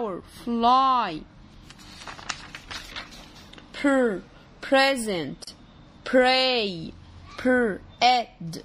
fly. Per, present, pray. Per, ed,